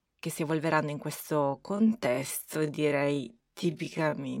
che si evolveranno in questo contesto, direi tipicamente